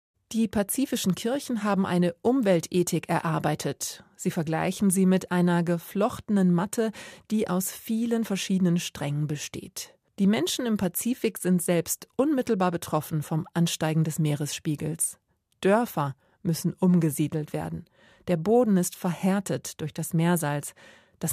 Die pazifischen Kirchen haben eine Umweltethik erarbeitet. Sie vergleichen sie mit einer geflochtenen Matte, die aus vielen verschiedenen Strängen besteht. Die Menschen im Pazifik sind selbst unmittelbar betroffen vom Ansteigen des Meeresspiegels. Dörfer müssen umgesiedelt werden. Der Boden ist verhärtet durch das Meersalz. Das